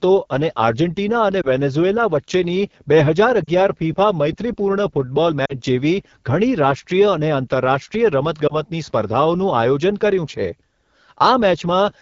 અને આર્જેન્ટિના અને વેનેઝુએલા વચ્ચેની બે હજાર અગિયાર ફિફા મૈત્રીપૂર્ણ ફૂટબોલ મેચ જેવી ઘણી રાષ્ટ્રીય અને આંતરરાષ્ટ્રીય રમતગમતની સ્પર્ધાઓનું આયોજન કર્યું છે. આ મેચમાં